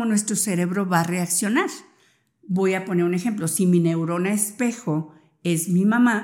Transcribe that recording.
nuestro cerebro va a reaccionar. Voy a poner un ejemplo. Si mi neurona espejo es mi mamá